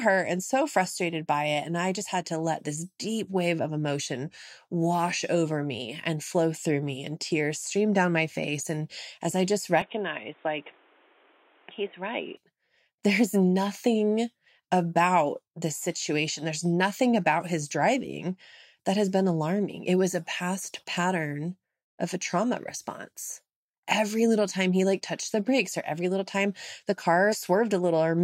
hurt and so frustrated by it. And I just had to let this deep wave of emotion wash over me and flow through me, and tears stream down my face. And as I just recognized, like, he's right. There's nothing about this situation, there's nothing about his driving that has been alarming. It was a past pattern of a trauma response every little time he like touched the brakes or every little time the car swerved a little or